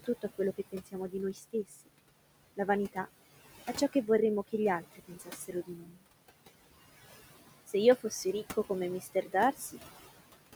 a quello che pensiamo di noi stessi. La vanità è a ciò che vorremmo che gli altri pensassero di noi. Se io fossi ricco come Mr. Darcy,